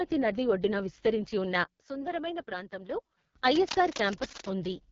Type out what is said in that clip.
నది ఒడ్డున విస్తరించి ఉన్న సుందరమైన ప్రాంతంలో ఐఎస్ఆర్ క్యాంపస్ ఉంది.